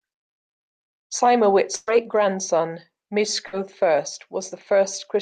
Siemowit's great grandson, Mieszko I, was the first